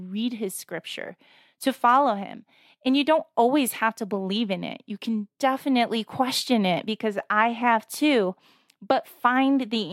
read His scripture, to follow Him. And you don't always have to believe in it. You can definitely question it because I have too. But find the